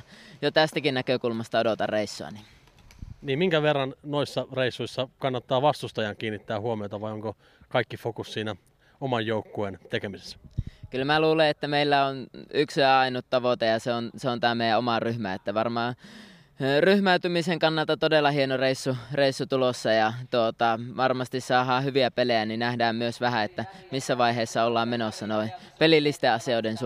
jo tästäkin näkökulmasta odota reissua. Niin. Niin minkä verran noissa reissuissa kannattaa vastustajan kiinnittää huomiota vai onko kaikki fokus siinä oman joukkueen tekemisessä? Kyllä mä luulen, että meillä on yksi ja ainut tavoite ja se on, se on tämä meidän oma ryhmä, että varmaan ryhmäytymisen kannalta todella hieno reissu, reissu tulossa ja tuota, varmasti saadaan hyviä pelejä, niin nähdään myös vähän, että missä vaiheessa ollaan menossa noin pelillisten asioiden